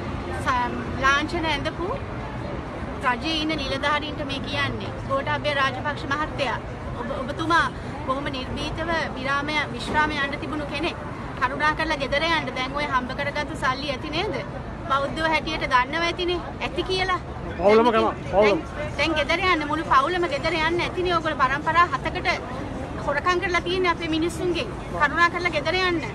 ලාංඡන ඇඳපු රජයේ ඉන්න නිලධාරීන්ට මේ කියන්නේ. ගෝඨාභය රාජපක්ෂ මහත්තයා ඔබතුමා බොහොම නිර්භීතව විරාමය විශ්‍රාමය යන්න තිබුණු කෙනෙක්. කරුණා කරලා ගෙදර යන්න. දැන් ওই හම්බ කරගත්තු සල්ලි ඇති නේද? බෞද්ධව හැටියට දන්නව ඇතිනේ. ඇති කියලා. පවුලම පවුලම. දැන් ගෙදර යන්න මුළු පවුලම ගෙදර යන්න ඇතිනේ. ඔයගොල්ලෝ පරම්පරා හතකට හොරකම් කරලා තියෙන්නේ අපේ මිනිස්සුන්ගෙන්. කරුණා කරලා ගෙදර යන්න.